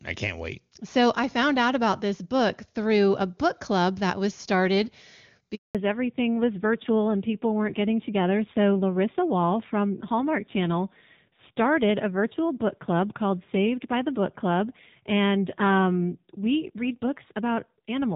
I can't wait. So I found out about this book through a book club that was started because everything was virtual and people weren't getting together. So Larissa Wall from Hallmark Channel started a virtual book club called Saved by the Book Club, and um, we read books about animals.